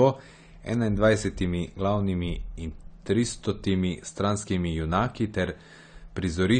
enaindvajsetimi glavnimi in tristotimi stranskimi junaki ter prizorišči